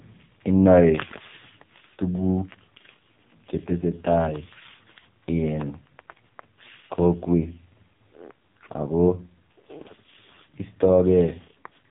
inoe tukuk che tesetai eng kokwet ako istokei